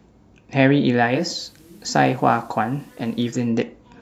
Harry Elias Sai Hua Kuan and Evelyn Lip